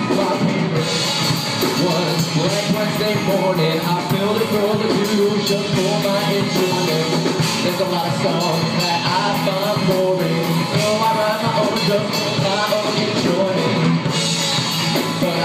Wednesday morning, I just for my instrument There's a lot of songs that I find boring So I write my own Just for my own enjoyment But